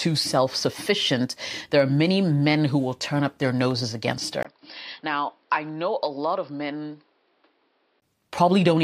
too self sufficient, there are many men who will turn up their noses against her. Now, I know a lot of men probably don't